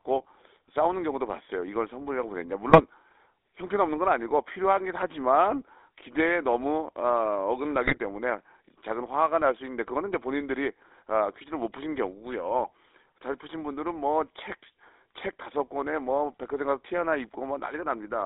받고 싸우는 경우도 봤어요. 이걸 선물이라고 보냈냐? 물론 형편없는 건 아니고 필요하긴 하지만 기대에 너무 어, 어긋나기 때문에 작은 화가 날 수 있는데 그거는 이제 본인들이 어, 퀴즈를 못 푸신 경우고요. 잘 푸신 분들은 뭐책 책 다섯 권에 뭐 백화점 가서 티 하나 입고 뭐 난리가 납니다.